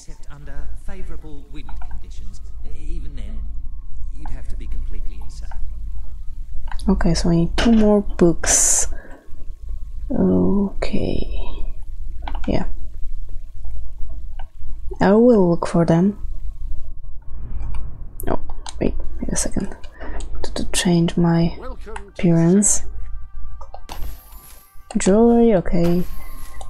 except under favorable wind conditions. Even then, you'd have to be completely insane. Okay, so I need two more books. Okay. Yeah. I will look for them. Oh, wait, wait a second. To, to change my appearance. Jewelry, okay.